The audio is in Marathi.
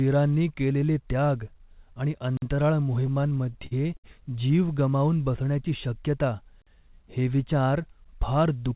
केलेले त्याग आणि अंतराळ मोहिमांमध्ये जीव गमावून बसण्याची शक्यता हे विचार फार